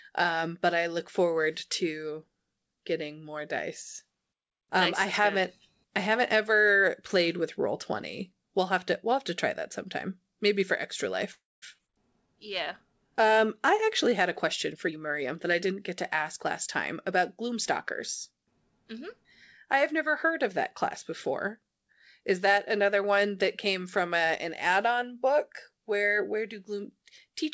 Um, but I look forward to getting more dice. Um, dice I haven't good. I haven't ever played with roll 20. We'll have to we'll have to try that sometime. Maybe for extra life. Yeah. Um, I actually had a question for you, Miriam, that I didn't get to ask last time about Gloomstalkers. Mm-hmm. I have never heard of that class before. Is that another one that came from a, an add-on book? Where where do gloom Teach